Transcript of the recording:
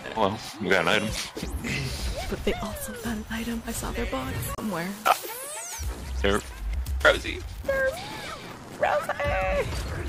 it. Well, we got an item. but they also got an item. I saw their box somewhere. Ah. They're Rosie. They're Rosie!